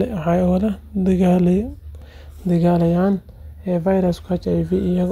dagaallamaan fayraska HIV iyagoo